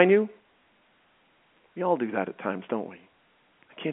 you? We all do that at times, don't we? I can't